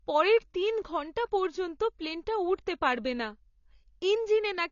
পরের তিন ঘণ্টা পর্যন্ত প্লেনটা উড়তে পারবে না। ইঞ্জিনে নাকি